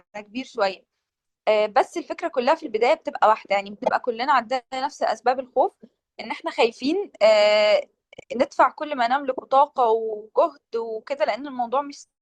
كبير شوية آه، بس الفكرة كلها في البداية بتبقى واحدة يعني بنبقى كلنا عندنا نفس أسباب الخوف إن إحنا خايفين آه، ندفع كل ما نملك طاقة وجهد وكده لأن الموضوع مش